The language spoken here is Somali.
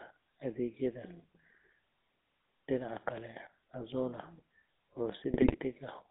deegaanka. Dhinaca kale, Azolla wuxuu si degdeg ah u